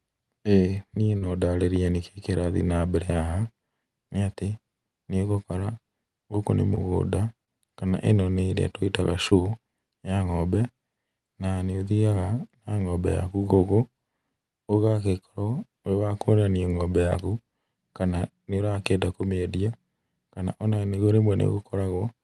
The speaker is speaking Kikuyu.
Ĩĩ niĩ no ndarĩrie nĩkĩĩ kĩrathiĩ na mbere haha , nĩ atĩ nĩgũkora gũkũ nĩ mũgũnda ,kana ĩno nĩ ĩrĩa twĩtaga show ya ngombe, na nĩ ũthiaga na ngombe yaku gũkũ, ũgagĩkorwo wĩ wa kũrania ngombe yaku kana nĩ ũrakĩenda kũmĩendia, kana ona rĩmwe nĩgũkoragwo